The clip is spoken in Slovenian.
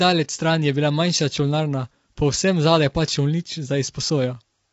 Nedaleč stran je bila manjša čolnarna, povsem zadaj pa čolnič za izposojo.